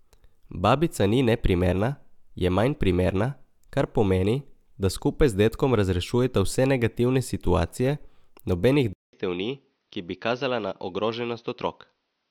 Babica ni neprimerna, je manj primerna, kar pomeni, da skupaj z dedkom razrešujeta vse negativne situacije, nobenih dejstev ni, ki bi kazala na ogroženost otrok.